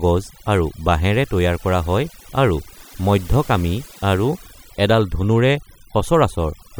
কাগজ আৰু বাঁহেৰে তৈয়াৰ কৰা হয় আৰু মধ্য কামি আৰু এডাল ধনুৰে সচৰাচৰ